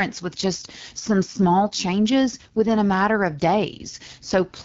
with just some small changes within a matter of days. So